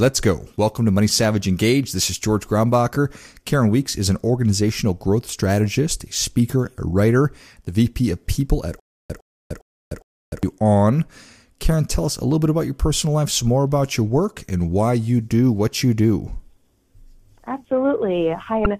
Let's go. Welcome to Money Savage Engage. This is George Grumbacher. Karen Weeks is an organizational growth strategist, a speaker, a writer, the VP of People at you on. Karen, tell us a little bit about your personal life, some more about your work, and why you do what you do. Absolutely. Hi,